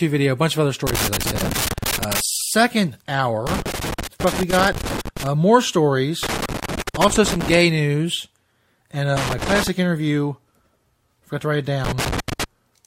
video. A bunch of other stories, as I said. Uh, second hour, fuck, we got uh, more stories. Also, some gay news, and uh, my classic interview. Forgot to write it down.